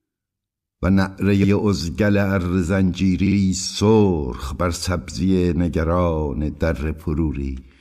و نعره ازگل ار زنجیری سرخ بر سبزی نگران در پروری